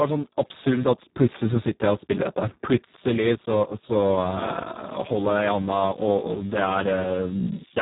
var sånn absurd at plutselig så sitter jeg og spiller dette. Plutselig så, så eh, holder jeg i hånda, og, og det, er, eh, det,